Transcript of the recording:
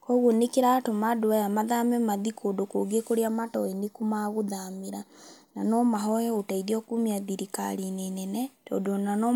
Kũguo nĩ kĩratũma andũ aya mathame mathi kũndũ kũrĩa matoĩ nĩ kũ magũthamĩra. Na no mahoe ũteithio kuumia thirikari-inĩ nene, tondũ ona no